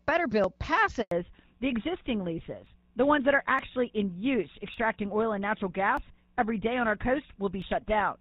Better bill passes, the existing leases, the ones that are actually in use, extracting oil and natural gas every day on our coast, will be shut down.